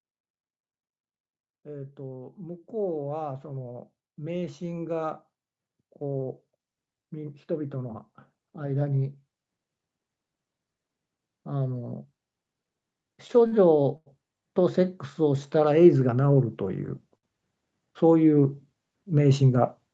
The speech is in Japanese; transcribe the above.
えーと、向こうはその迷信がこうみ人々の間にあの処女とセックスをしたらエイズが治るというそういう迷信が